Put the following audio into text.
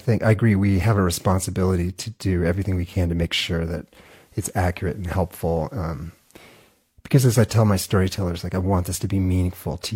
think I agree we have a responsibility to do everything we can to make sure that it's accurate and helpful. Um, because as I tell my storytellers, like I want this to be meaningful to